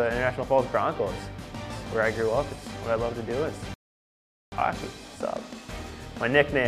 International Falls Broncos. It's where I grew up, it's what I love to do, is hockey. So, my nickname,